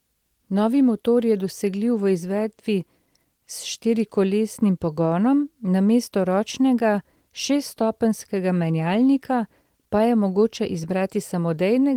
Novi motor je dosegljiv v izvedbi s štirikolesnim pogonom, namesto ročnega šeststopenjskega menjalnika pa je mogoče izbrati samodejnega,